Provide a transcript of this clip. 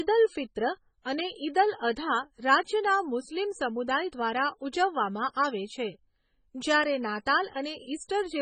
ઈદ અલ ફિત્ર અને ઈદ અલ અધા રાજ્યના મુસ્લિમ સમુદાય દ્વારા ઉજવવામાં આવે છે, જ્યારે નાતાલ અને ઇસ્ટર